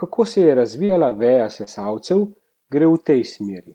kako se je razvijala veja sesalcev, gre v tej smeri.